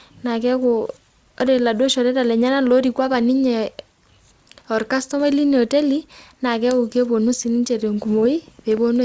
Naa keaku wore iladuo shoreta lenyanak looriku apa ninye aa orkastomai linia oteli, naa keaku keponu sininche tenkumoyu pee eponu